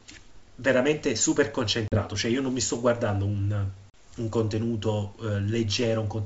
veramente super concentrato, cioè io non mi sto guardando un, un contenuto eh, leggero, un